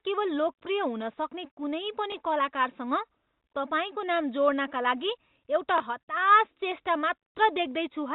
केवल लोकप्रिय हुन सक्ने कुनै पनि कलाकारसँग तपाईँको नाम जोड्नका लागि एउटा हतास चेष्टा मात्र देख्दैछु